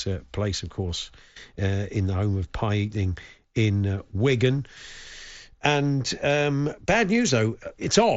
uh, place, of course, uh, in the home of pie eating in Wigan. And um, bad news, though, it's